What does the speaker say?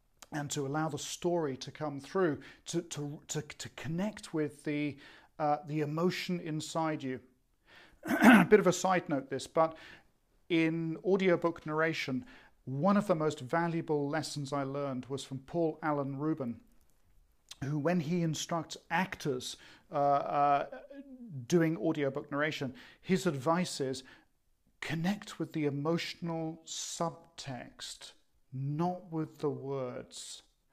And to allow the story to come through, to, to, to, to connect with the, uh, the emotion inside you. a bit of a side note this, but in audiobook narration, one of the most valuable lessons I learned was from Paul Allen Rubin who, when he instructs actors uh, uh, doing audiobook narration, his advice is connect with the emotional subtext, not with the words.